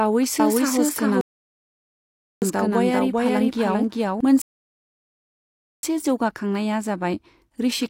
बावैसो साहस गोनां दावबायारि फालांगियाव मोनसे जौगाखांनाया जाबाय